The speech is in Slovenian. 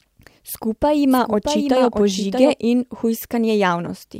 Skupaj jima očitajo požige in hujskanje javnosti.